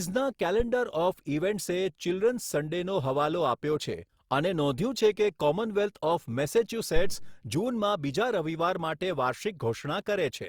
ચેઝના calendar of ઈવેન્ટ્સે children's સન્ડેનો હવાલો આપ્યો છે અને નોંધ્યું છે કે કોમનવેલ્થ ઓફ મેસેચ્યુસેટ્સ જૂનમાં બીજા રવિવાર માટે વાર્ષિક ઘોષણા કરે છે.